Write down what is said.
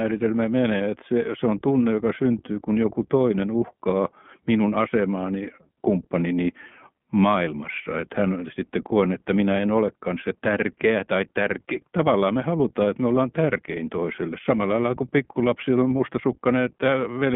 menee, että se, se on tunne, joka syntyy, kun joku toinen uhkaa minun asemaani niin kumppanini – maailmassa. Että hän sitten kuin että minä en olekaan se tärkeä tai tärkeä. Tavallaan me halutaan, että me ollaan tärkein toiselle. Samalla lailla kuin pikkulapsi on mustasukkainen, että